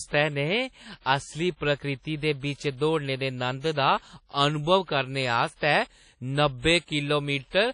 ने असली प्रकृति दे बिच्च दौड़ने दे नंद दा अनुभव करने आस्तै नब्बै किलो मीटर